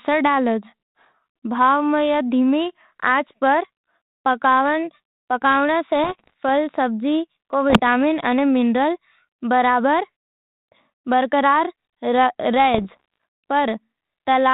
असर करे है। भाप में या धीमी आँच पर पकावण से फल-सब्जी के विटामिन अने मिनरल बरकरार रहवे है, पर